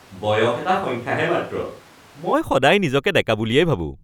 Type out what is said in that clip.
বয়স এটা সংখ্যাহে মাত্ৰ। মই সদায় নিজকে ডেকা বুলিয়েই ভাবোঁ।